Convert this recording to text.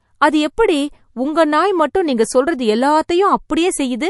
அது எப்படி... உங்க நாய் மட்டும் நீங்க சொல்றது எல்லாத்தையும் அப்படியே செய்து